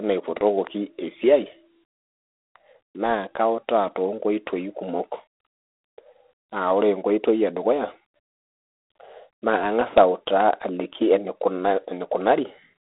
naipotokaki esiaai naa kautaa too nkoitoii kumok, naa ore enkoitoi edukuya naa kangas auitaa aliki eneukari